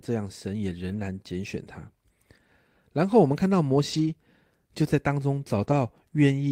这样，神也仍然拣选他。然后我们看到摩西就在当中找到愿意